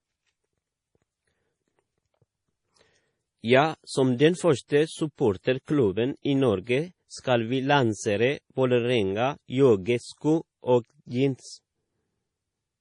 - Ja, som den første supporterklubben i Norge skal vi lansere Vålerenga-joggesko og - jeans.